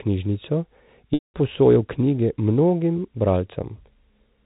knjižnico posojal knjige mnogim bralcem.